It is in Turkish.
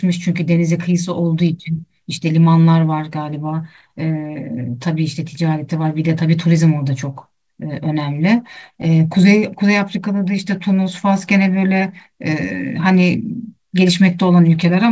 çünkü denize kıyısı olduğu için işte limanlar var galiba. Ee, tabii işte ticareti var. Bir de tabii turizm orada çok e, önemli. Ee, Kuzey Kuzey Afrika'da da işte Tunus, Fas gene böyle e, hani gelişmekte olan ülkeler